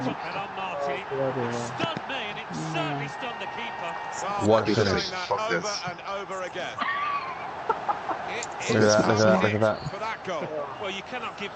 that on Marty. Stunned me and it certainly stunned the keeper. Well, what finish. Over and over again. look at that, look at that, look at that goal. Well, you cannot give